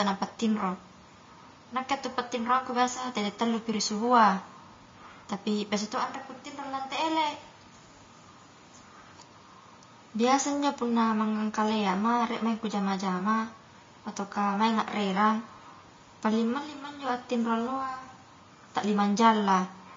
nampa tinro, nakka attu pattinroangku biasa tette tallupi ri subua, tapi biasa to anre ku tinro lante ele, biasa injo punna mangang kaleama rie mae kujama-jama ataukah mainga relang, paling malling mainjo attinro allo a, ta lima jang lah